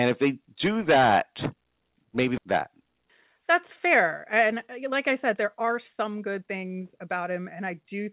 if they do that, maybe that. That's fair. And uh, like I said, there are some good things about him. And I do